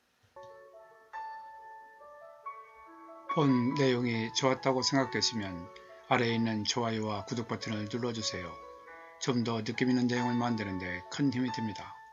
본 내용이 좋았다고 생각되시면 아래에 있는 좋아요와 구독 버튼을 눌러주세요. 좀 더 느낌있는 내용을 만드는데 큰 힘이 듭니다.